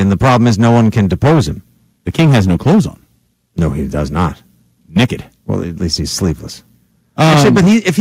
and the problem is no one can depose him. The king has no clothes on. No, he does not. Naked. Well, at least he's sleeveless. Um, actually, but he, if